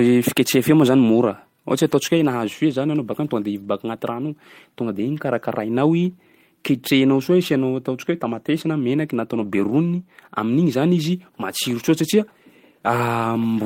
fi- fiketreha fia moa zany mora, ohatsy hoe ataontsika hoe nahazo fia zany anao baka agny tonga de i baka agnaty rano io, tonga de igny karakarainao i, kitrehanao soa i asianao ataontsika hoe tamatesy na menaky na ataonao be roniny. Amin'igny zany izy matsiro soa satsia mbô